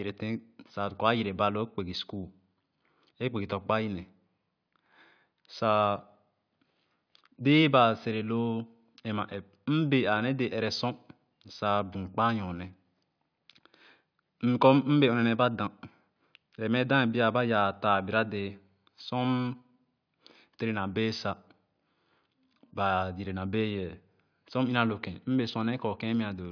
yere tèn sa kor a yereba loo kpugì school ee kpugi tɔ̃kpa sa dɛɛ ba serelo ɛm-ma-ɛp mbee aa nee dɛɛ ɛrɛ sor sa büü kpa a nɔɔ-ne mkor mbee wene nee ba dah lee maadah ebìa kwene yaa tae bìra dɛɛ sor ture na bee sa ba yere na bee yeeh sor m ìna lokèn m bee sua nee kor e meah doo